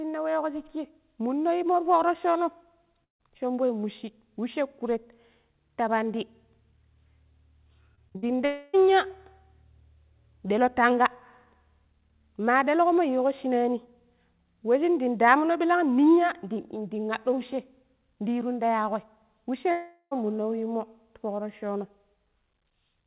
shine weƙo shiki muno yiimo foƙ roccono somboi mushi washe kuret ta pandi ndin ninya ndelo tanga ma ɗelkomo yiƙo shinani we shin dang damuno ɓilang ninya ndang, ndiang aɗɗo weshe ndirun tayaƙoi weshe munno yimoti foƙ roccono.